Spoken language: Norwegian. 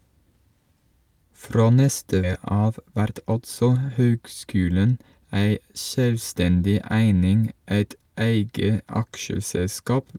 Frå neste av vert altså høgskulen ei sjølvstendig eining, eit eige aksjeselskap